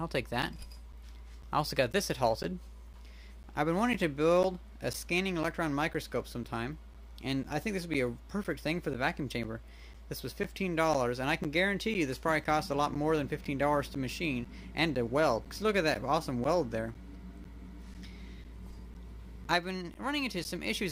I'll take that. I also got this at Halted. I've been wanting to build a scanning electron microscope sometime, and I think this would be a perfect thing for the vacuum chamber. This was $15, and I can guarantee you this probably cost a lot more than $15 to machine and to weld, because look at that awesome weld there. I've been running into some issues